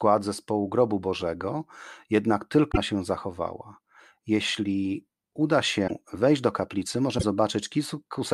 skład zespołu Grobu Bożego, jednak tylko się zachowała. Jeśli uda się wejść do kaplicy, możemy zobaczyć kilkusetletnie